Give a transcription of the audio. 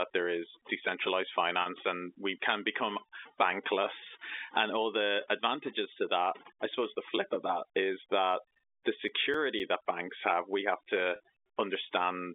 that there is decentralized finance and we can become bankless and all the advantages to that. I suppose the flip of that is that the security that banks have, we have to understand,